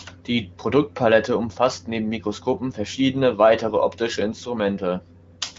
Die Produktpalette umfasste neben Mikroskopen verschiedene weitere optische Instrumente.